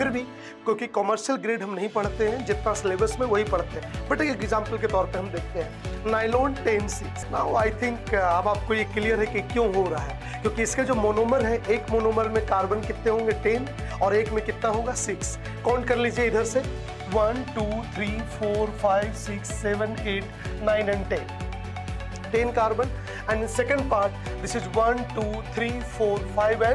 फिर भी क्योंकि कॉमर्शियल ग्रेड हम नहीं पढ़ते हैं जितना सिलेबस में वही पढ़ते हैं बट एक एग्जाम्पल के तौर पर हम देखते हैं nylon ten six now I think अब आपको ये क्लियर है कि क्यों हो रहा है क्योंकि इसके जो मोनोमर है एक मोनोमर में कार्बन कितने होंगे टेन और एक में कितना होगा सिक्स काउंट कर लीजिए इधर से one two three four five six seven eight nine and ten ten carbon and the second part this is 1 2 3 4 5